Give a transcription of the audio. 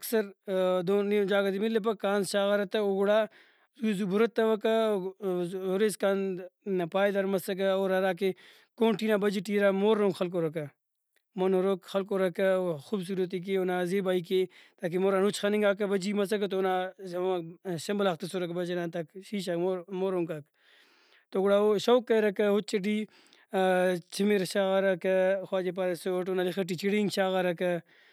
دہن ایہن جاگہ تے ملپک کانز شاغارہ تہ گڑا زو زو بُرتوکہ او زو ہُرے اسکان پائیدار مسکہ اور ہراکہ کونٹی نا بج ٹی اِرا مون ہروک خلکرکہ مون ہروک خلکرکہ ؤ خوبصورتی کہ اونا زیبائی کہ اگہ مُر آن اُچ خننگاکہ بجی مسکہ تو اونا ہمو شمبلاخ تہ سُرک بج ئنا تہ شیشہ مورونکاک تو گڑا او شوق کریرکہ اُچ ٹی چمر ئس شاغارکہ خواجہ ئے پاریسٹ اونا لخ ٹی چڑینگ شاغارکہ